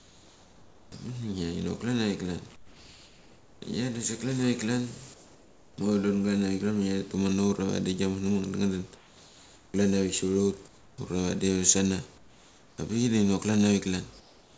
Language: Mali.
Ambas da inok klanavik klan, ia da sok klan avik klan. Hudon avik klan ma ngiaret tumono ura vadi gia musneng ma vadi ngaden klanavik savara hut vadi husana. Avichei dok klan avik klan,